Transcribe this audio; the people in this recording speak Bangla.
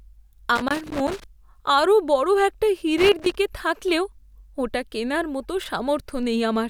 আমার মন আরও বড় একটা হীরের দিকে থাকলেও ওটা কেনার মতো সামর্থ্য নেই আমার।